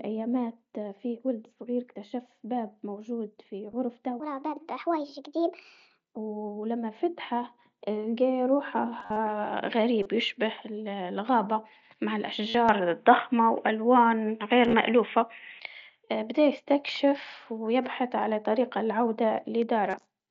الايامات في ولد صغير اكتشف باب موجود في غرفته باب حوايج قديم، ولما فتحه لقى روحه غريب يشبه الغابة مع الأشجار الضخمة وألوان غير مألوفة، اه بديه ويبحث على طريق العودة لداره.